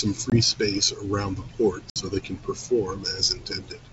some free space around the port so they can perform as intended.